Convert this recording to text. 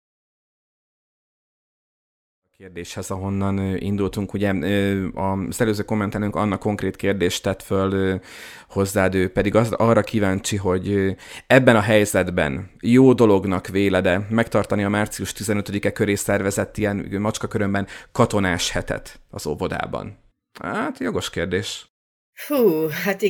a percben. Köszönöm szépen, és akkor vissza a kérdéshez, ahonnan indultunk. Ugye az előző kommentelünk Anna konkrét kérdést tett föl hozzád, ő pedig az, arra kíváncsi, hogy ebben a helyzetben jó dolognak vélede megtartani a március 15-e köré szervezett ilyen macskakörömben katonás hetet az óvodában. Hát, jogos kérdés. Hú, hát